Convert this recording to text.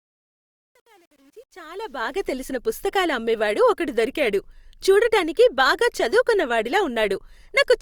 పుస్తకాల గురించి చాలా బాగా తెలిసిన పుస్తకాలు అమ్మేవాడు ఒకడు దొరికాడు. చూడటానికి బాగా చదువుకున్నవాడిలా ఉన్నాడు. నాకు